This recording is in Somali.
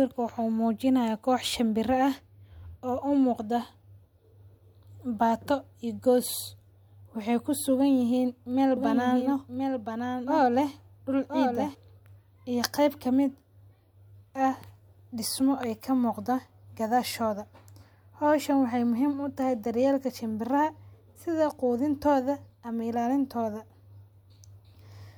wuxuu muujinayay koox shambirah oo u muuqda baato iyo goos, waxay ku sugan yihiin meel banaano oo le dhul ciida iyo qeyb ka mid ah dhismo ay ka muuqda gadaashooda. Hooshaan waxay muhim u tahay daryeelka shambiraha sida quudintooda ama ilaalintooda.